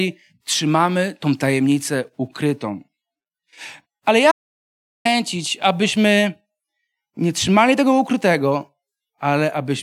trzymamy tą tajemnicę ukrytą. Ale ja zachęcić, abyśmy nie trzymali tego ukrytego, ale abyśmy